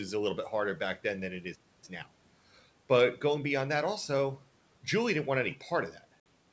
a little bit harder back then than it is now. But going beyond that, also, Julie didn't want any part of that.